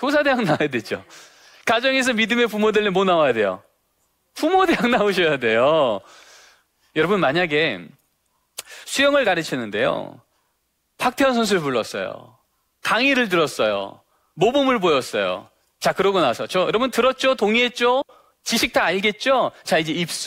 교사대학 나와야 되죠. 가정에서 믿음의 부모 되려면 뭐 나와야 돼요? 부모대학 나오셔야 돼요. 여러분 만약에 수영을 가르치는데요. 박태환 선수를 불렀어요. 강의를 들었어요. 모범을 보였어요. 자, 그러고 나서 저 여러분 들었죠? 동의했죠? 지식 다 알겠죠? 자, 이제 입수.